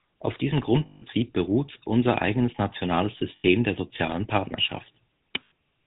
Auf diesem Grundprinzip beruht unser eigenes nationales System der sozialen Partnerschaft.